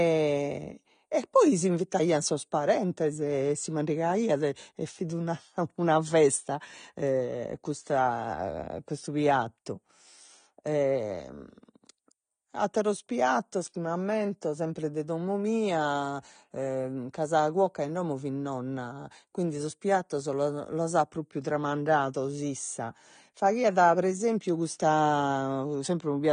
e poi s'invitaian sos parentes e si mandigaiat e e fit una una festa custa custu piattu e atteros piattos chi m'ammento sempre de domo mia, e ca sa cuoca in domo fit nonna, quindi sos piattos los los at propriu tramandados issa, faghiat pre esempiu custa sempre unu